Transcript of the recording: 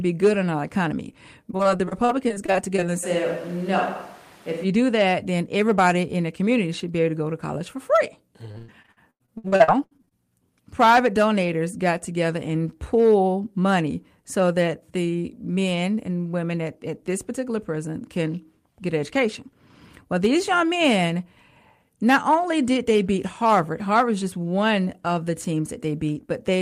be good on our economy. Well, the Republicans got together and said, no. If you do that, then everybody in the community should be able to go to college for free. Mm-hmm. Well, private donors got together and pool money so that the men and women at, at this particular prison can get education. Well, these young men, not only did they beat Harvard, Harvard was just one of the teams that they beat, but they